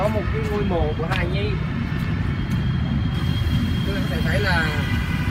có một cái ngôi mộ của hài nhi các bạn thấy là